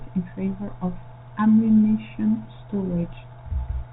in favor of ammunition stowage.